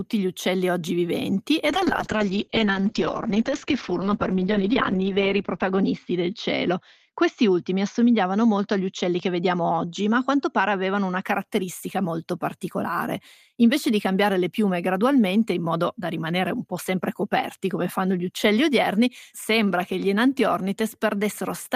tutti gli uccelli oggi viventi, e dall'altra gli Enantiornites, che furono per milioni di anni i veri protagonisti del cielo. Questi ultimi assomigliavano molto agli uccelli che vediamo oggi, ma a quanto pare avevano una caratteristica molto particolare. Invece di cambiare le piume gradualmente in modo da rimanere un po' sempre coperti come fanno gli uccelli odierni, sembra che gli enantiornites perdessero